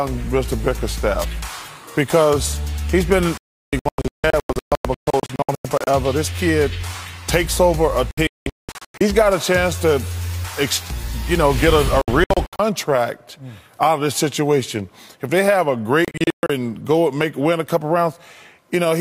Mr. Bickerstaff because he's been in the league long. His dad was a hell of a coach, known him forever. This kid takes over a team. He's got a chance to, you know, get a, a real contract. Mm out of this situation. If they have a great year and go and make win a couple rounds, you know,